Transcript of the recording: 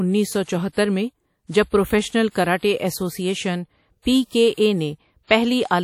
انیس سو چوہتر میں جب professional karate association P K A نے پہلی